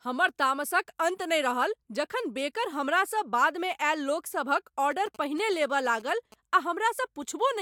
हमर तामसक अन्त नहि रहल जखन बेकर हमरासँ बादमे अयल लोक सभक ऑर्डर पहिने लेबय लागल आ हमरासँ पुछबो